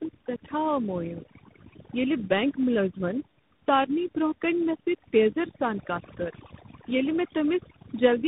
سیٹھاہ مایوس ییلِہ بینک ملٲزمن سارنٕے برونٛہہ کنِہ مےٚ سۭتۍ تیزرٕ سان کتھ کٔر ییلِہ مےٚ تٔمس جلدی